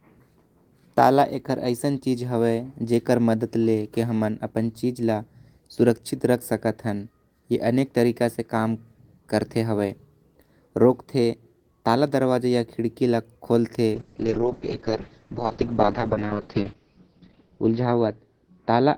ताला एकर ऐसन चीज हैवे जेकर मदद ले कर हमन अपन चीज ल। सुरक्षित रख सकत हन ए अनेक तरीका से कम करते हैवे रोकते। तला दरवाजा य खिड़की ल खोलते ले रोक एकर भौतिक बाधा बनावट हे। उलझावट ताला